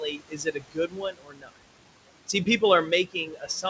is it a good one or not? See, people are making assumptions